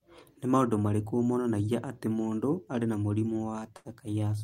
Nĩ maũndũ marĩkũ monanagia atĩ mũndũ arĩ na mũrimũ wa Takayasu?